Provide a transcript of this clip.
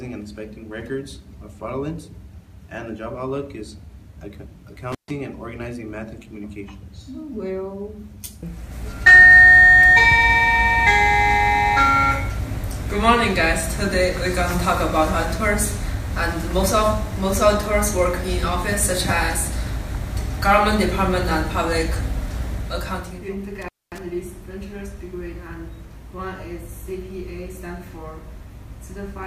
and inspecting records of fraudulence, and the job outlook is ac accounting and organizing math and communications. Oh, well. Good morning, guys. Today we're going to talk about auditors, tours, and most of most auditors tours work in office such as government department and public accounting need to get least bachelor's degree and one is CPA stand for Certified